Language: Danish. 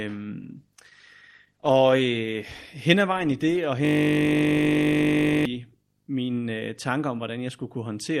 Øhm, og øh, hen ad vejen i det, og hen sige, mine øh, tanker om, hvordan jeg skulle kunne håndtere